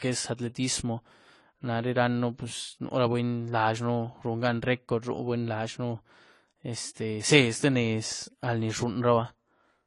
que es atletismo, naré ranën pues nu ra buny laxën run gan recoord, nú buny laxën este zeéh ztíé nez al ni rzhunyraba.